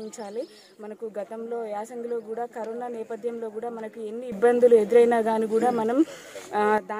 విక్రయించాలి మనకు గతంలో యాసంగిలో కూడా కరోనా నేపథ్యంలో కూడా మనకు ఎన్ని ఇబ్బందులు ఎదురైనా కానీ కూడా మనం